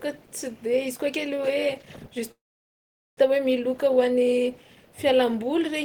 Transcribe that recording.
tsy de izy koa ke le hoe justa hoe miloka ho an'ny fialamboly regny